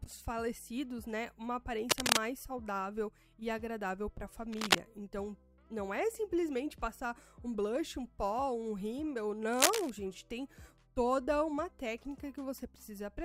os falecidos, né, uma aparência mais saudável e agradável para a família. Então, não é simplesmente passar um blush, um pó, um rímel. Não, gente, tem toda uma técnica que você precisa